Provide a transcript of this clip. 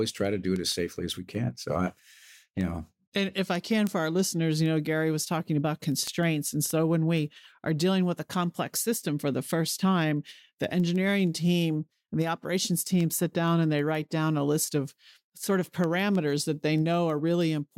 try to do it as safely as we can so i you know and if I can for our listeners, you know, Garry was talking about constraints. And so when we are dealing with a complex system for the first time, the engineering team and the operations team sit down and they write down a list of sort of parameters that they know are really